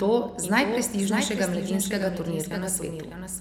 In to z najprestižnejšega mladinskega turnirja na